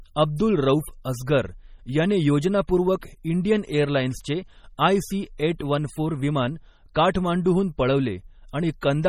अब्दुल रऊफ असगर याने योजनापूर्वक इंडियन एअरलाइन्सचे आयसी एट वन फोर विमान काठमांडूहून पळवले आणि